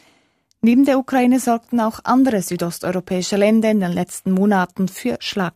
Neben der Ukraine sorgten auch andere südosteuropäische Länder in den letzten Monaten für